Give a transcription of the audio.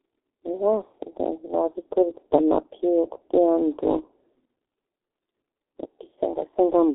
ratsy da maharikoriko da mampiôky te andoa. Mampitsansangam-bolo